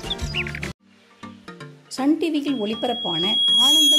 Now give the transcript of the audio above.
Sun டிவியில் ஒளிபரப்பான ஆனந்தம்